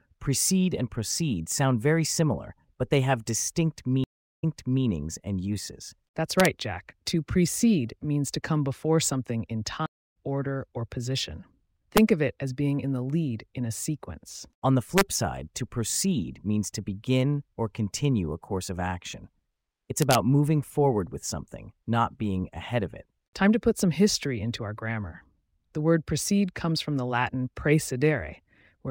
precede and proceed sound very similar, but they have distinct meanings and uses. That's right, Jack. To precede means to come before something in time, order, or position. Think of it as being in the lead in a sequence. On the flip side, to proceed means to begin or continue a course of action. It's about moving forward with something, not being ahead of it. Time to put some history into our grammar. The word precede comes from the Latin "procedere," where